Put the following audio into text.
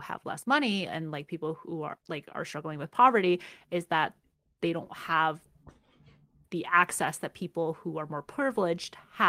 have less money and like people who are like are struggling with poverty is that they don't have the access that people who are more privileged